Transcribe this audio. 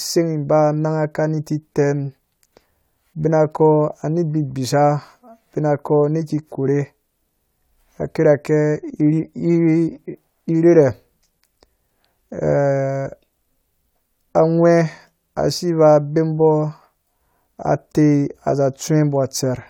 seng iba ananga kani titɛn abina kɔ ani gbigbisha abinakɔ ani kikorhe akirake ri-i-ir-ri-irirhe angwɛ asiva bemu mboɔ atei aza tsuwe mbɔ atserh,